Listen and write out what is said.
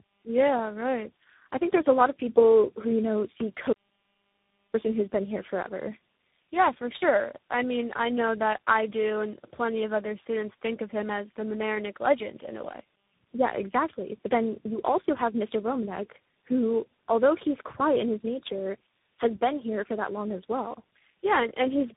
Yeah, right. I think there's a lot of people who, you know, see Coach person who's been here forever. Yeah, for sure. I mean, I know that I do, and plenty of other students think of him as the Mamaroneck legend in a way. Yeah, exactly. But then you also have Mr. Romanek, who, although he's quiet in his nature, has been here for that long as well. Yeah, and, and he's